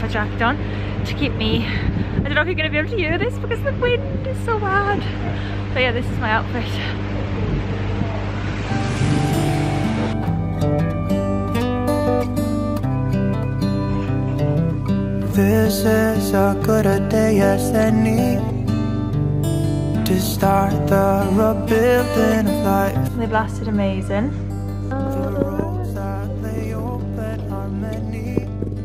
jacket on to keep me I don't know if you're going to be able to hear this because the wind is so bad but yeah this is my outfit They've lasted amazing. I